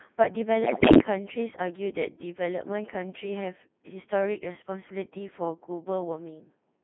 but developing countries argue that developed country have historic responsibility for global warming